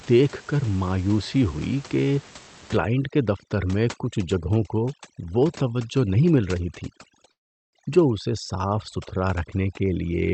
دیکھ کر مایوسی ہوئی کہ کلائنٹ کے دفتر میں کچھ جگہوں کو وہ توجہ نہیں مل رہی تھی جو اسے صاف ستھرا رکھنے کے لیے